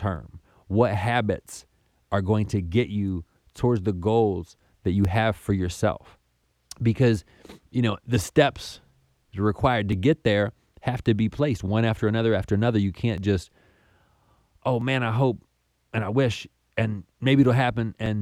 term? What habits are going to get you towards the goals that you have for yourself? Because, you know, the steps required to get there have to be placed one after another after another. You can't just, oh man, I hope and I wish and maybe it'll happen and